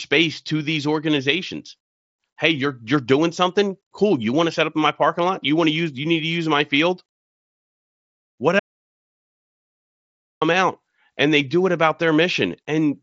space to these organizations. Hey, you're you're doing something cool. You want to set up in my parking lot? You want to use you need to use my field? Whatever. come out and they do it about their mission and